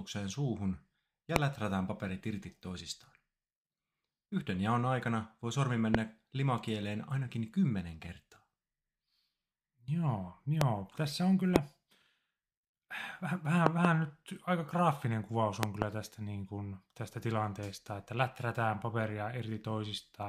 suuhun ja läträtään paperit irti toisistaan. Yhden jaon aikana voi sormi mennä limakieleen ainakin kymmenen kertaa. Joo, joo. Tässä on kyllä vähän, vähän, vähän nyt aika graafinen kuvaus on kyllä tästä, niin kuin, tästä tilanteesta, että läträtään paperia eri toisistaan